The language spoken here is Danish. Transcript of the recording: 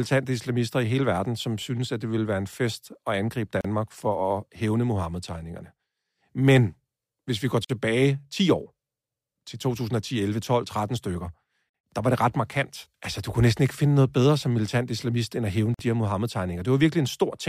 militante islamister i hele verden, som synes, at det ville være en fest at angribe Danmark for at hævne Mohammed-tegningerne. Men hvis vi går tilbage 10 år, til 2010, 11, 12, 13 stykker, der var det ret markant. Altså, du kunne næsten ikke finde noget bedre som militant islamist, end at hævne de her Mohammed-tegninger. Det var virkelig en stor